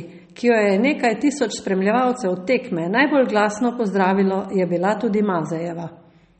ki jo je nekaj tisoč spremljevalcev tekme najbolj glasno pozdravilo, je bila tudi Mazejeva.